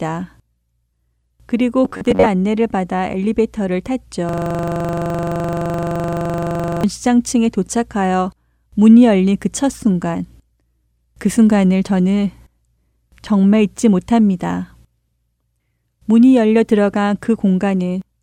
그리고 그들의 안내를 받아 엘리베이터를 탔죠. 전시장 층에 도착하여 문이 열린 그 첫 순간, 그 순간을 저는 정말 잊지 못합니다. 문이 열려 들어간 그 공간은